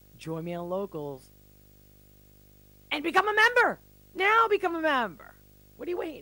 Join me on locals and become a member. Now become a member. What are you waiting